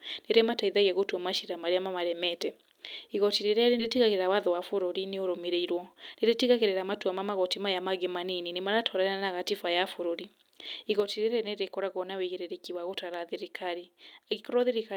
Nĩrĩmateithagia gũtua macira marĩa mamaremete. Igoti rĩrĩa nĩrĩtigagĩrĩra watho wa bũrũri nĩũrũmĩrĩirwo. Nĩ rĩtigagĩrĩra matua ma magoti maya mangĩ mothe manini, nĩmaratwarana na gatiba ya bũrũri. Igoti rĩrĩ nĩrĩkoragwo na wigĩrĩki wa gũtara thirikari. Angikorwo thirikari